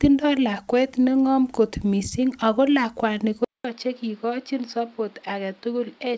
tindoo lakwet nengoom kot missing ako lakwani koyoche kikochin support agetugul nemokyingei